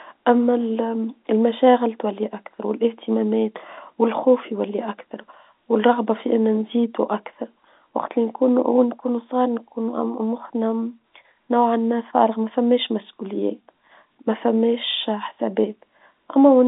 أما المشاغل طولي أكثر والاهتمامات والخوفي طولي أكثر والرغبة في أن نزيده أكثر وقتلين نكون أول نكون ثاني نكون أم ومخنم نوعاً ما فارغ ما فماش مسئوليات ما فماش حسابات أما